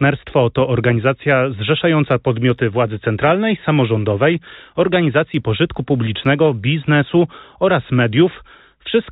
Partnerstwo to organizacja zrzeszająca podmioty władzy centralnej, samorządowej, organizacji pożytku publicznego, biznesu oraz mediów, wszystko